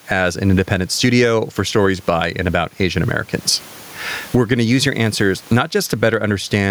as an independent studio for stories by and about Asian Americans. We're going to use your answers not just to better understand